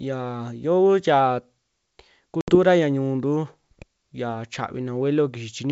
ya yoo kuu ya cultura ya ñuuntu, xia chaavina buelo kixii